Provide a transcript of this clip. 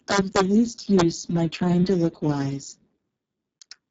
of the least use my trying to look wise.